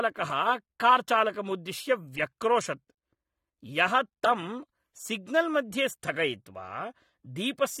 कार्चालकम् उद्दिश्य व्यक्रोशत्, यः तं सिग्नल्मध्ये स्थगयित्वा, दीपस्य